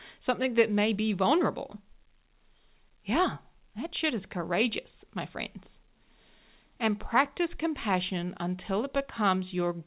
something that may be vulnerable. Yeah, that shit is courageous, my friends. And practice compassion until it becomes your